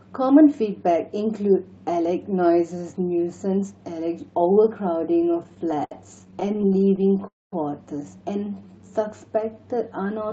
common feedback included alleged noises nuisance alleged overcrowding of flats and living quarters and suspected